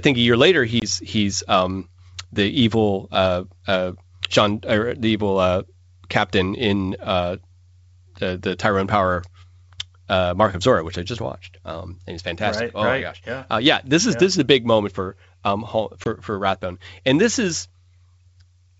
think a year later he's he's um, the evil uh, uh, Jean or the evil uh, captain in uh, the the Tyrone Power uh, Mark of Zorro, which I just watched, um, and it's fantastic. Right, oh right, my gosh, yeah, uh, yeah. This is yeah. this is a big moment for um for for Rathbone, and this is,